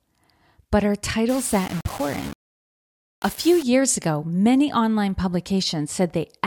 But are titles that important? A few years ago, many online publications said they